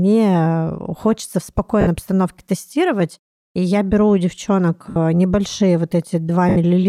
мне хочется в спокойной обстановке тестировать. И я беру у девчонок э, небольшие вот эти 2